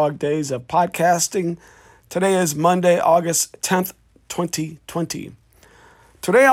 days of podcasting. Today is Monday, August 10th, 2020. Today I'll